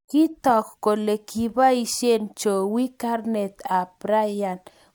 Kitook kole kipaisie Jowie karneet ap Brian